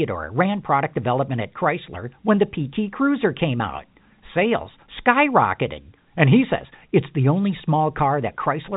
Theodore ran product development at Chrysler when the PT Cruiser came out. Sales skyrocketed, and he says it's the only small car that Chrysler